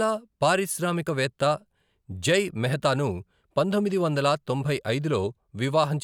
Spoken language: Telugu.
పారిశ్రామికవేత్త జై మెహతాను పంతొమ్మిది వందల తొంభై ఐదులో వివాహం